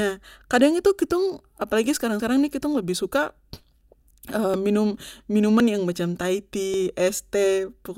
nah kadang itu kitong apalagi sekarang sekarang nih kitong lebih suka minum minuman yang macam thaitea es teh